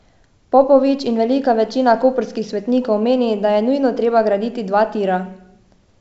Popovič in velika večina koprskih svetnikov meni, da je nujno treba graditi dva tira.